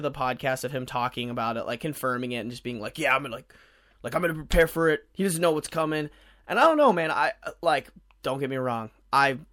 the podcast of him talking about it, like confirming it, and just being like, yeah, I'm gonna like, like I'm gonna prepare for it. He doesn't know what's coming. And I don't know, man. I like don't get me wrong. I